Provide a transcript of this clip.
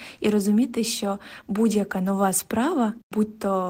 і розуміти, що будь-яка нова справа, будь-то